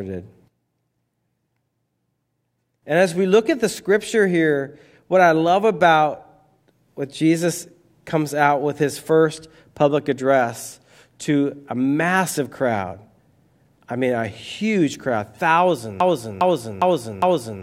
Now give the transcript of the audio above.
And as we look at the scripture here, what I love about what Jesus comes out with his first public address to a massive crowd I mean, a huge crowd, thousands.